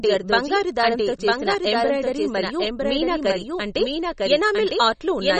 జర్దోజీ, అంటే బంగారు దారంతో చేసిన ఎంబ్రాయిడరీ మరియు మీనాకరి, అంటే